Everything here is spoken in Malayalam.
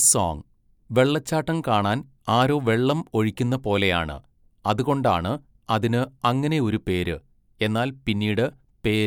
സോങ്, വെള്ളച്ചാട്ടം കാണാൻ ആരോ വെള്ളം ഒഴിക്കുന്ന പോലെയാണ് ,അത് കൊണ്ടാണ് അതിനു അങ്ങനെ ഒരു പേര് എന്നാൽ പിന്നീട് പേര്